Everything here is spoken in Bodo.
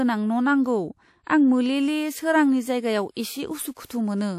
गोनां न' नांगौ, आं मोलेमोले सोरांनि जायगायाव एसे उसुखुथु मोनो।"